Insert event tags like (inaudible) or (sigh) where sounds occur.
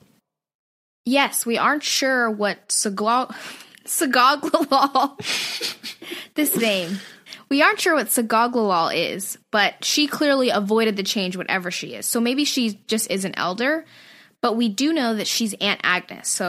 Yes, we aren't sure what Sagla- (laughs) (laughs) this name. We aren't sure what Sagaglal is, but she clearly avoided the change, whatever she is. So maybe she just is an elder, but we do know that she's Aunt Agnes. So